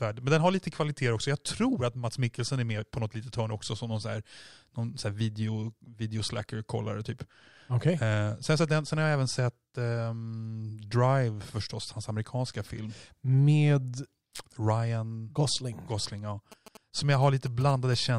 Men den har lite kvaliteter också. Jag tror att Mats Mikkelsen är med på något litet hörn också som någon, så här, någon så här video, video kollare typ. Okay. Eh, sen, så den, sen har jag även sett eh, Drive förstås, hans amerikanska film. Med Ryan Gosling. Gosling ja. Som jag har lite blandade